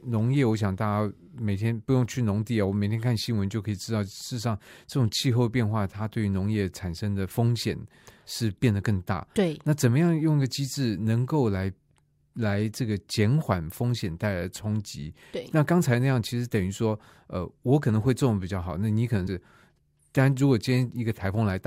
农业，我想大家每天不用去农地啊，我每天看新闻就可以知道，事实上这种气候变化，它对于农业产生的风险是变得更大。对，那怎么样用一个机制能够来来这个减缓风险带来的冲击？对，那刚才那样其实等于说，呃，我可能会种比较好，那你可能是，但如果今天一个台风来，大